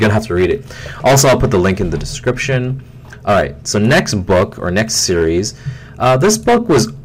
gonna have to read it. Also, I'll put the link in the description. All right. So next book or next series. Uh, this book was